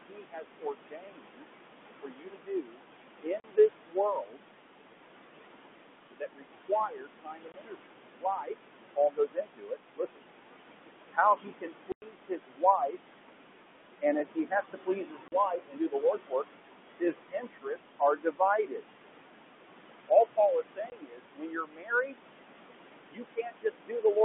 he has ordained for you to do in this world that require time and energy, like, and Paul goes into it, listen, how he can please his wife, and if he has to please his wife and do the Lord's work, his interests are divided. All Paul is saying is when you're married, you can't just do the Lord's